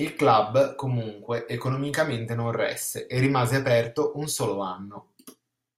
Il club comunque economicamente non resse e rimase aperto un solo anno.